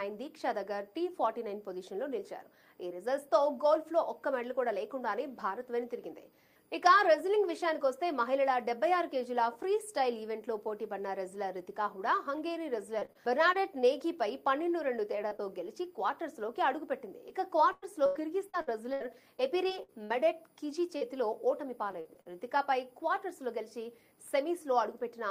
nine Diksha Dagar T forty nine position లో నిలిచారు ఈ గోల్ఫ్ గోల్ఫ్లో ఒక్క మెడల్ కూడా లేకుండానే భారత్ తిరిగింది ఇక రెజ్లింగ్ విషయానికి వస్తే మహిళల డెబ్బై ఆరు కేజీల ఫ్రీ స్టైల్ ఈవెంట్ లో పోటీ పడిన wrestler Ritika Hooda Hungary wrestler Bernadette నేఘీపై పన్నెండు రెండు తేడాతో గెలిచి క్వార్టర్స్ లోకి అడుగుపెట్టింది ఇక క్వార్టర్స్ లో కిర్గిస్తాన్ రెజ్లర్ ఎపిరే మెడెట్ కిజీ చేతిలో ఓటమి పాలైంది రితికాపై క్వార్టర్స్ లో గెలిచి సెమీస్ లో అడుగుపెట్టిన